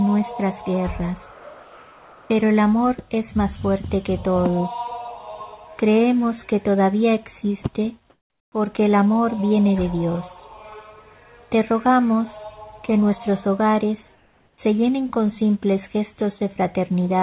nuestras guerras. Pero el amor es más fuerte que todo creemos que todavía existe porque el amor viene de Dios. Te rogamos que nuestros hogares se llenen con simples gestos de fraternidad